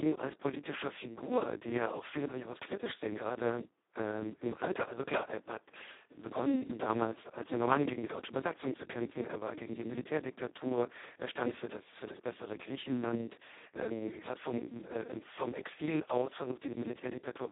ihm als politischer Figur, die ja auch viele durchaus kritisch sehen, gerade ähm, im Alter. Also klar, er hat begonnen damals als junger Mann gegen die deutsche Besatzung zu kämpfen. Er war gegen die Militärdiktatur. Er stand für das, für das bessere Griechenland, ähm, hat vom, äh, vom Exil aus versucht, die Militärdiktatur